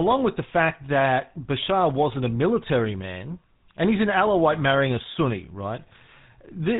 along with the fact that Bashar wasn't a military man, and he's an Alawite marrying a Sunni, right? The,